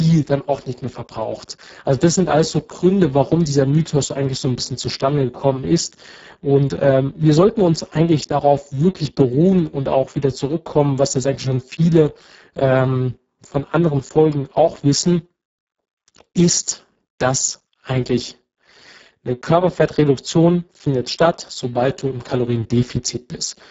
dann auch nicht mehr verbraucht. Also das sind alles so Gründe, warum dieser Mythos eigentlich so ein bisschen zustande gekommen ist. Und ähm, wir sollten uns eigentlich darauf wirklich beruhen und auch wieder zurückkommen, was jetzt eigentlich schon viele ähm, von anderen Folgen auch wissen, ist das eigentlich eine Körperfettreduktion findet statt, sobald du im Kaloriendefizit bist.